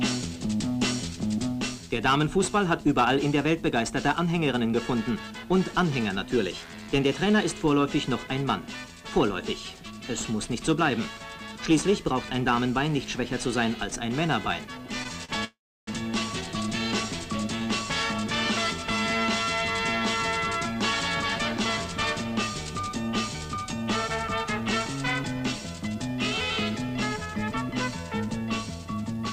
Der Damenfußball hat überall in der Welt begeisterte Anhängerinnen gefunden. Und Anhänger natürlich. Denn der Trainer ist vorläufig noch ein Mann. Vorläufig. Es muss nicht so bleiben. Schließlich braucht ein Damenbein nicht schwächer zu sein als ein Männerbein.